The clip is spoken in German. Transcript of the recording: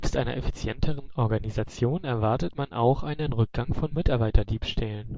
einer effizienteren Organisation erwartet man auch einen Rückgang von Mitarbeiterdiebstählen.